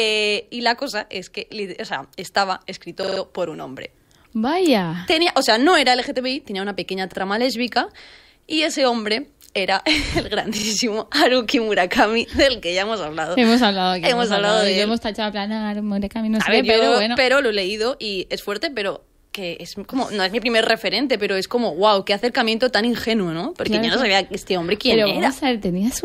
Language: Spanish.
Eh, y la cosa es que, o sea, estaba escrito por un hombre. Vaya. Tenía, o sea, no era LGTBI, tenía una pequeña trama lésbica. Y ese hombre era el grandísimo Haruki Murakami, del que ya hemos hablado. Hemos hablado aquí. Hemos, hablado, de él. Hemos tachado a Murakami, no sé pero bueno. Pero lo he leído y es fuerte, pero es como, no es mi primer referente, pero es como, wow, qué acercamiento tan ingenuo, ¿no? Porque ya yo no sabía que este hombre quién pero, era. Vamos a tenías